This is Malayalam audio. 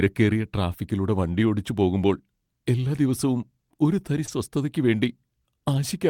തിരക്കേറിയ ട്രാഫിക്കിലൂടെ വണ്ടിയോടിച്ച് പോകുമ്പോൾ എല്ലാ ദിവസവും ഒരു തരി സ്വസ്ഥതയ്ക്ക് വേണ്ടി ആശിക്കാറുണ്ട്